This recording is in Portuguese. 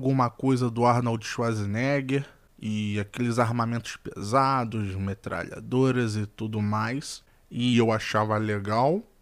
alguma coisa do Arnold Schwarzenegger e aqueles armamentos pesados, metralhadoras e tudo mais e eu achava legal.